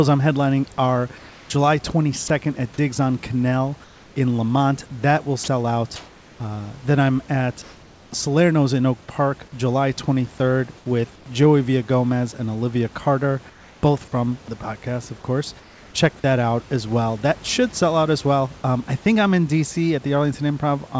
I'm headlining are July 22nd at Digs on Canal in Lemont. That will sell out. Uh, then I'm at Salerno's in Oak Park, July 23rd, with Joey Villa Gomez and Olivia Carter both from the podcast, of course. Check that out as well. That should sell out as well. Um, I think I'm in DC at the Arlington Improv